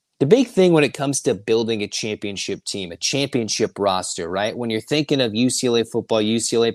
the big thing when it comes to building a championship team, a championship roster, right? When you're thinking of UCLA football, UCLA